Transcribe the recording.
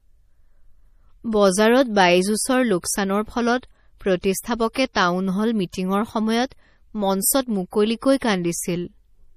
বজাৰত বাইজুছৰ লোকচানৰ ফলত প্ৰতিষ্ঠাপকে টাউনহল মিটিঙৰ সময়ত মঞ্চত মুকলিকৈ কান্দিছিল।